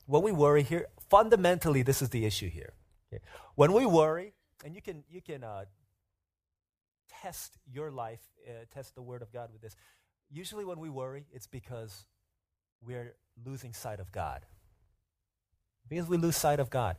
when we worry here, fundamentally, this is the issue here. Okay. When we worry, and you can, you can uh, test your life, uh, test the word of God with this. Usually when we worry, it's because we're losing sight of God. Because we lose sight of God.